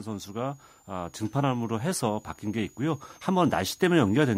선수가 아, 등판함으로 해서 바뀐 게 있고요. 한 번 날씨 때문에 연기가